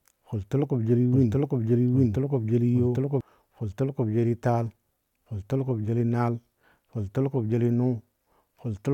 fʊl tʊlkʊb jeli win, ful tʊlkʊb jeli yo, fʊl tʊlkʊb jeli taal, fʊl tʊlkʊb jeli naal, fʊl tʊlkʊb jeli nʊ, fʊl